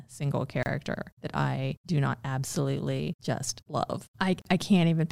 single character that I do not absolutely just love. I, I can't even